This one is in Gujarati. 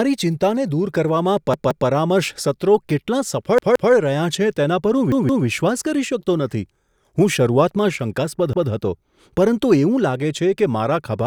મારી ચિંતાને દૂર કરવામાં પરામર્શ સત્રો કેટલા સફળ રહ્યા છે તેના પર હું વિશ્વાસ કરી શકતો નથી. હું શરૂઆતમાં શંકાસ્પદ હતો, પરંતુ એવું લાગે છે કે મારા ખભા